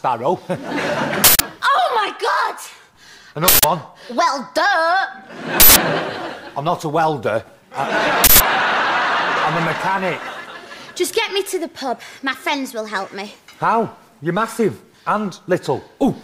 sparrow. oh my God! Another one. Well, duh! I'm not a welder. I'm a mechanic. Just get me to the pub. My friends will help me. How? You're massive and little. Oh,